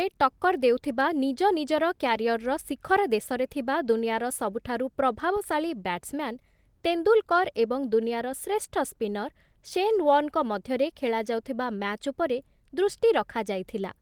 ଟକ୍କର ଦେଉଥିବା, ନିଜନିଜର କ୍ୟାରିଅର୍‌ର ଶିଖରଦେଶରେ ଥିବା ଦୁନିଆର ସବୁଠାରୁ ପ୍ରଭାବଶାଳୀ ବ୍ୟାଟ୍‌ସ୍‌ମ୍ୟାନ୍‌ ତେନ୍ଦୁଲ୍‌କର୍‌ ଏବଂ ଦୁନିଆର ଶ୍ରେଷ୍ଠ ସ୍ପିନର୍ ଶେନ୍‌ ୱାର୍ଣ୍ଣ୍‌ଙ୍କ ମଧ୍ୟରେ ଖେଳାଯାଉଥିବା ମ୍ୟାଚ୍ ଉପରେ ଦୃଷ୍ଟି ରଖା ଯାଇଥିଲା